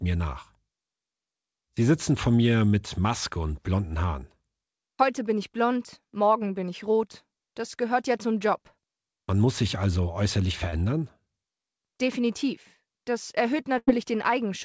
mir nach. Sie sitzen vor mir mit Maske und blonden Haaren. Heute bin ich blond, morgen bin ich rot. Das gehört ja zum Job. Man muss sich also äußerlich verändern? Definitiv. Das erhöht natürlich den Eigenschutz.